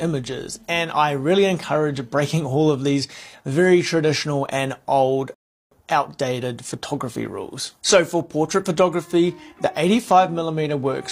images. And I really encourage breaking all of these very traditional and old outdated photography rules. So for portrait photography, the 85mm works